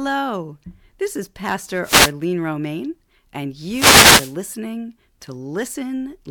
Hello, this is Pastor Arlene Romaine, and you are listening to Listen,